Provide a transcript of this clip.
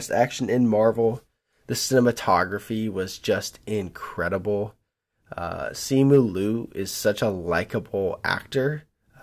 action in Marvel. The cinematography was just incredible. Uh, Simu Liu is such a likable actor,